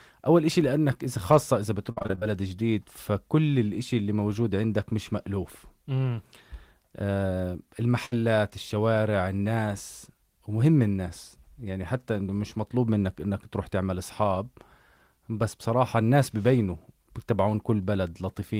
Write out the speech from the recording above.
اول اشي لانك اذا خاصة اذا بتروح على بلد جديد فكل الاشي اللي موجود عندك مش مألوف آه المحلات الشوارع الناس ومهم الناس يعني حتى انه مش مطلوب منك انك تروح تعمل اصحاب بس بصراحه الناس ببينوا تبعون كل بلد لطيفين